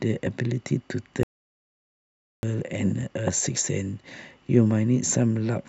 the ability to turn will and A sixth and you might need some luck